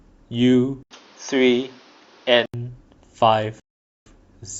U three N five